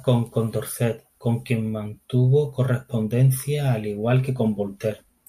con Condorcet, con quien mantuvo correspondencia, al igual que con Voltaire.